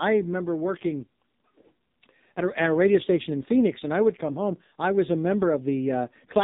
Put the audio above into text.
I remember working at a, at a, radio station in Phoenix, and I would come home. I was a member of the uh,